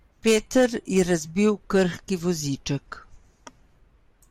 Peter je razbil krhki voziček.